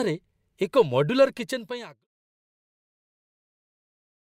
ଏକ modular kitchen ପାଇଁ ଆଗ୍ରହ ଦେଖାଇଛନ୍ତି, ତାହା ବେଶ୍ ଉଲ୍ଲେଖନୀୟ।